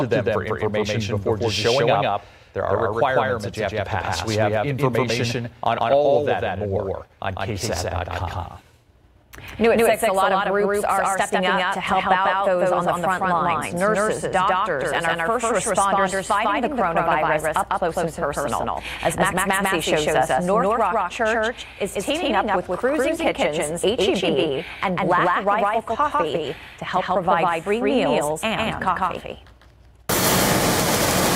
to them for information before just showing up. There are requirements that you have to pass. We have information on all of that and more on ksat.com. New at 6, a lot of groups are stepping up to help out those on the front lines nurses, doctors, and our first responders fighting the coronavirus up close and personal. As Max Massey shows us, North Rock Church is teaming up with Cruising Kitchens, HEB, and Black Rifle Coffee to help provide free meals and coffee.